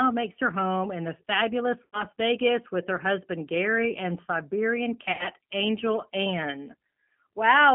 makes her home in the fabulous Las Vegas with her husband Gary and Siberian cat Angel Ann. Wow,